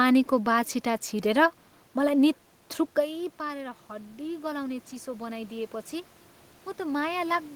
पानीको बाछिटा छिरेर मलाई निथ्रुक्कै पारेर हड्डी गलाउने चिसो बनाइदिएपछि म त माया